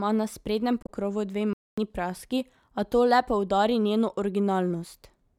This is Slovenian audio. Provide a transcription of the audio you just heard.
ima na sprednjem pokrovu dve majhni praski, a to le poudari njeno originalnost.